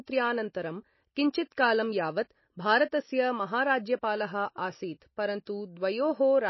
स्वातन्त्र्यानन्तरं किञ्चित्कालं यावत् भारतस्य महाराज्यपालः आसीत्, परन्तु द्वयोः